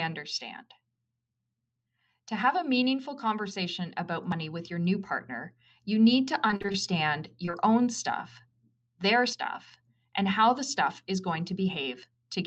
understand. To have a meaningful conversation about money with your new partner, you need to understand your own stuff, their stuff, and how the stuff is going to behave